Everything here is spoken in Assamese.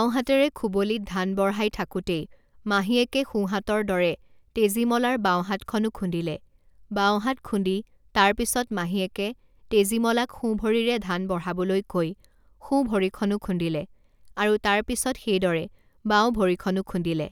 বাওঁহাতেৰে খুবলিত ধান বঢ়াই থাকোঁতেই মাহীয়েকে সোঁহাতৰ দৰে তেজীমলাৰ বাওঁ হাতখনো খুন্দিলে, বাওঁহাত খুন্দি তাৰপিছত মাহীয়েকে তেজীমলাক সোঁ ভৰিৰে ধান বঢ়াবলৈ কৈ সোঁ ভৰিখনো খুন্দিলে আৰু তাৰ পিছত সেইদৰে বাওঁভৰিখনো খুন্দিলে।